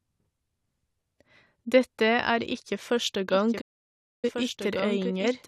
Dette er ikke første gang ytterøyinger finner